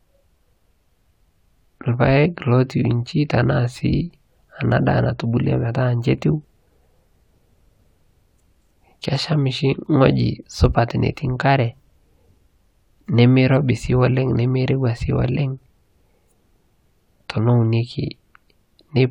lmpaek lotuwuechi tanaa ena ndaa natubulee meeta nchetuu. Keshaam sii nkooji supaat nemitii nkaree, nemeirobi sii oleng nameirewua sii oleng. Tonounoki